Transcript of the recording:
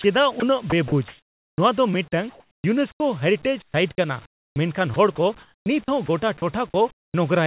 ᱪᱮᱫᱟᱜ ᱩᱱᱟᱹᱜ ᱵᱮᱵᱩᱡ ? ᱱᱚᱣᱟ ᱫᱚ ᱢᱤᱫᱴᱟᱝ ᱤᱭᱩᱱᱮᱥᱠᱳ ᱦᱮᱨᱤᱴᱮᱡ ᱥᱟᱭᱤᱴ ᱠᱟᱱᱟ ᱢᱮᱱᱠᱷᱟᱱ ᱦᱚᱲᱠᱚ ᱱᱤᱛ ᱦᱚᱸ ᱜᱚᱴᱟ ᱴᱚᱴᱷᱟ ᱠᱚ ᱱᱚᱸᱜᱨᱟᱭᱮᱫᱟ